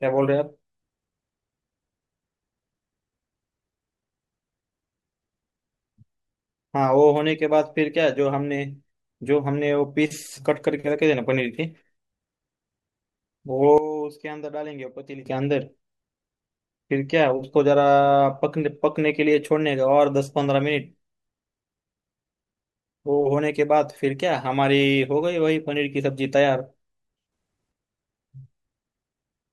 क्या बोल रहे हैं आप हाँ वो होने के बाद फिर क्या जो हमने जो हमने वो पीस कट करके रखे थे ना पनीर के वो उसके अंदर डालेंगे पतीली के अंदर फिर क्या उसको जरा पकने पकने के लिए छोड़ने का और दस पंद्रह मिनट वो होने के बाद फिर क्या हमारी हो गई वही पनीर की सब्जी तैयार